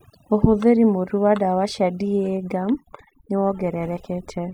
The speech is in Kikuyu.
ũhũthĩri mũũru wa dawa cia d. e. a. guam nĩ wongererekete